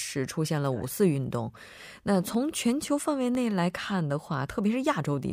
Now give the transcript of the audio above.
是出现了五四运动。那从全球范围内来看的话，特别是亚洲地